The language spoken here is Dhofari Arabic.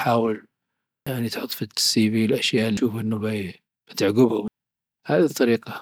حاول يعني تحط في السي الأشياء اللي تشوف انه بتعجبهم. هي الطريقة.